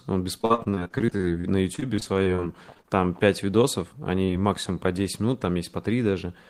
он бесплатный, открытый на YouTube своем. Там 5 видосов, они максимум по 10 минут, там есть по 3 даже.